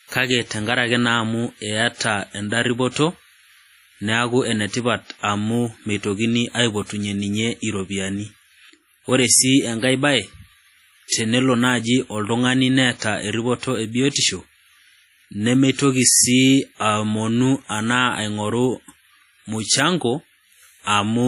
kake tenkaraki amu eata enda ripoto, neaku enetipat amu meitokini aipotunye ninye iropiani. Ore sii enkai baye, tenelo naaji neata oltung'ani eripore e biotisho, nemeitoki sii aomonu arashu aing'oru mushango amu